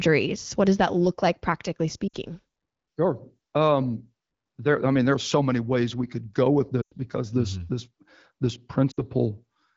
boundaries what does that look like practically speaking sure um, there i mean there's so many ways we could go with this because this mm-hmm. this this principle